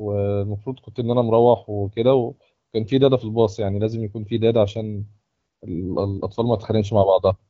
والمفروض كنت ان انا مروح وكده وكان في داده في الباص يعني لازم يكون في داده عشان ال- الاطفال ما تتخانقش مع بعضها